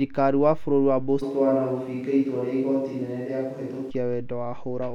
Thirikari ya bũrũri wa Botswana gũbinga itua rĩa igooti inene rĩa kũhĩtũkia wendo wa hũra ũmwe